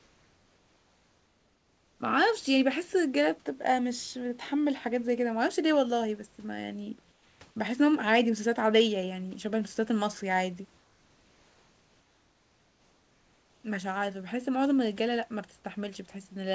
معرفش يعني بحس الرجاله بتبقى مش بتتحمل حاجات زي كده معرفش ليه والله بس ما يعني بحس انهم عادي مسلسلات عادية يعني شبه المسلسلات المصري عادي مش عارفه بحس معظم الرجاله لا ما بتستحملش بتحس ان لا